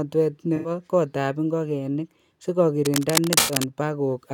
ngotwet nebo kotab ngokenik sikogirinda niton pagok